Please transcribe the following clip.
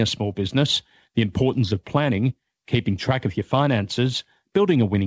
a small business, the importance of planning, keeping track of your finances, building a winning